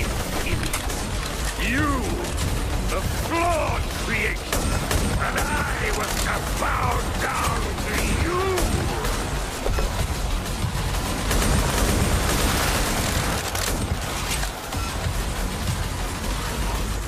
his You, the flawed creation.